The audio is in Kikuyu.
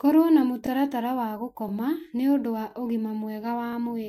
Korwo na mũtaratara wa gũkoma nĩ ũndũ wa ũgima mwega wa mwĩrĩ